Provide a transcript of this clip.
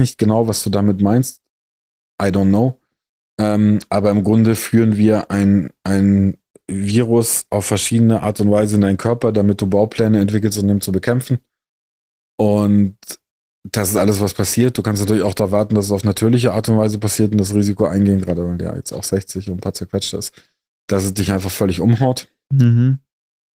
nicht genau, was du damit meinst. I don't know. Ähm, aber im Grunde führen wir ein, ein Virus auf verschiedene Art und Weise in deinen Körper, damit du Baupläne entwickelst, um ihn zu bekämpfen. Und das ist alles, was passiert. Du kannst natürlich auch darauf warten, dass es auf natürliche Art und Weise passiert und das Risiko eingehen, gerade weil der jetzt auch 60 und ein paar zerquetscht ist, dass es dich einfach völlig umhaut. Mhm.